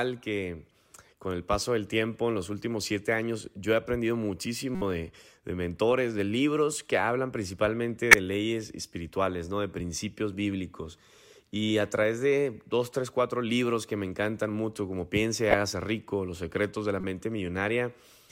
que con el paso del tiempo, en los últimos siete años, yo he aprendido muchísimo de, mentores, de libros que hablan principalmente de leyes espirituales, ¿no? de principios bíblicos. Y a través de dos, tres, cuatro libros que me encantan mucho, como Piense y rico, Los secretos de la mente millonaria,